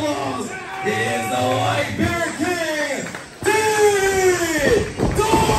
is the white bear